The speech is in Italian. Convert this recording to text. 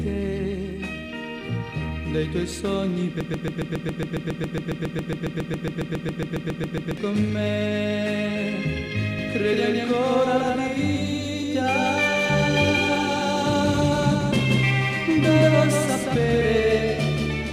te, dei tuoi sogni con me credi ancora alla vita. Devo sapere